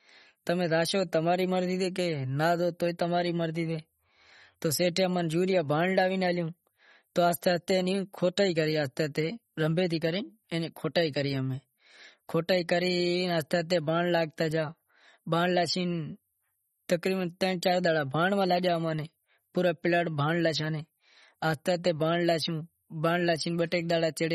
تمیں زاشو تماری مرضی، ناں زاشو تو بھی تماری مرضی تو سیٹھ امیں یوریا بھانڑ لاوی ہالیو، تو آہستے آہستے رنبے تھیں کرے کھوٹائی کری بھانڑ ناکھتا گیا، بھانڑ ناکھی تقریبن ترن چار دہاڑا بھانڑ میں لاگیا بہ ٹے دہاڑا سیڑے